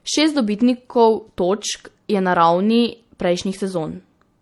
Šest dobitnikov točk je na ravni prejšnjih sezon.